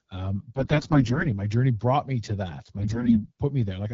Um, but that's my journey. My journey brought me to that. My journey put me there. Like I,